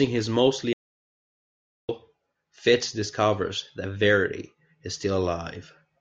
his mostly Skill, Fitz discovers that Verity is still alive.